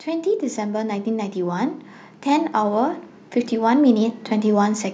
twenty December nineteen ninety one ten hour fifty one minute twenty one